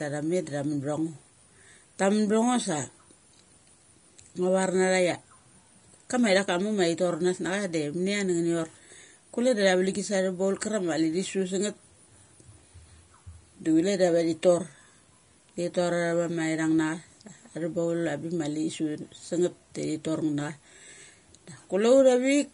ta tha met da tha mun btha ngo. Ta mun btha ngo sa ngua var na tha ia kama ithak ka muk ma thi tor nas na cha da munia da nguni thor. Kule da tha vali gis sa tha va baul karang ma mali thi su san ngeth da chule da tha ve thi tor. Thi tor atha va ma ithung na cha atha va baul a tha va bulabik ma mali thi su ngeth da thi tor ngeth na cha. Kulo ut avik ut avik.